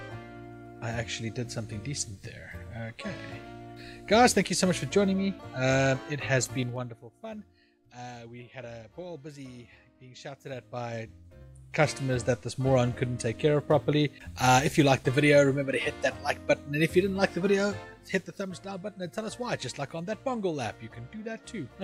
I actually did something decent there. Okay, guys, thank you so much for joining me. Uh, it has been wonderful fun. Uh, we had a ball busy being shouted at by customers that this moron couldn't take care of properly. Uh, if you liked the video, remember to hit that like button. And if you didn't like the video, hit the thumbs down button and tell us why. Just like on that bungle app, you can do that too.